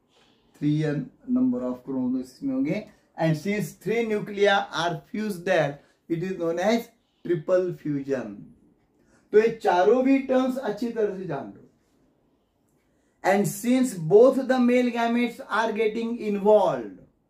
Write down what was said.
three N number of chromosomes में होंगे and since three nuclei are fuse that it is known as triple fusion तो ये चारों भी टर्म्स अच्छी तरह से जान लो and since both the male gametes are getting involve